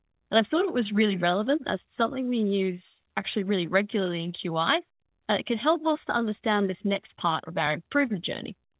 And I thought it was really relevant as something we use actually really regularly in QI, and it can help us to understand this next part of our improvement journey.